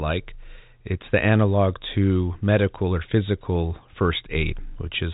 like. It's the analog to medical or physical first aid, which is